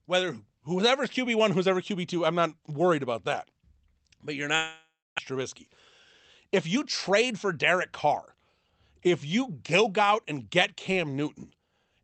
whether whoever's QB one, whoever's QB two, I'm not worried about that. But you're not Mitch Trubisky. If you trade for Derek Carr, if you go out and get Cam Newton,